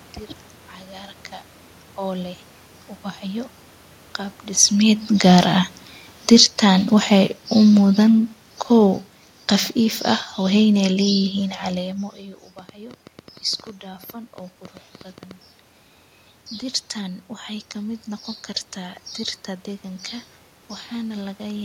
dir cagarka oo leh ubaxyo qab dismed gar ah dirtan waxee umudhan qafif ah kow waxena leyihin calemo iyo ubaxyo isku dafan oo qurux badqn dirtan waxee kamiid noqon kartaa dirta deganka waxana laga